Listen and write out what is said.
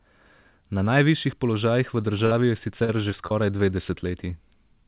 Na najvišjih položajih v državi je sicer že skoraj dve desetletji.